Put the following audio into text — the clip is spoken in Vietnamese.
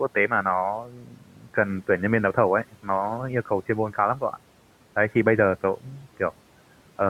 quốc tế mà nó cần tuyển nhân viên đấu thầu ấy nó yêu cầu chuyên môn cao lắm các bạn đấy thì bây giờ tớ cũng kiểu ờ,